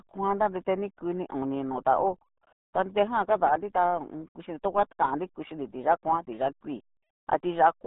koan na nrutenikuni oni notá ho ta nrute jan kadanri ta ho o on. kuxinri to ngua kannri ti ya'a koan, ti yá'a kui, ati yaá